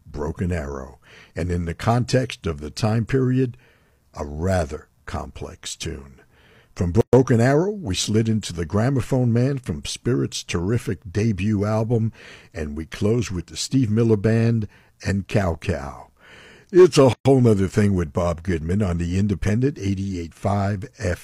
Broken Arrow, and in the context of the time period, a rather complex tune. From Broken Arrow, we slid into The Gramophone Man from Spirit's terrific debut album, and we close with the Steve Miller Band and Kow Kow. It's a whole nother thing with Bob Goodman on the Independent 88.5